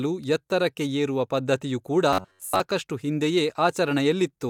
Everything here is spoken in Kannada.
ಎತ್ತರಕ್ಕೆ ಏರುವ ಪದ್ಧತಿಯು ಕೂಡ ಸಾಕಷ್ಟು ಹಿಂದೆಯೇ ಆಚರಣೆಯಲ್ಲಿತ್ತು